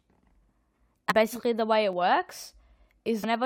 basically, the way it works is whenever